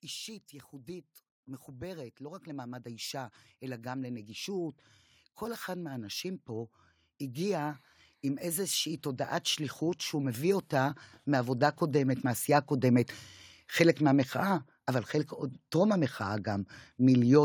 אישית, ייחודית, מחוברת לא רק למעמד האישה, אלא גם לנגישות. כל אחד מהאנשים פה הגיע עם איזושהי תודעת שליחות שהוא מביא אותה מעבודה קודמת, מעשייה קודמת, חלק מהמחאה, אבל חלק עוד טרום המחאה גם, מלהיות